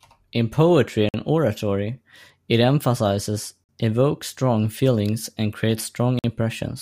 In poetry and oratory, it emphasizes, evokes strong feelings, and creates strong impressions.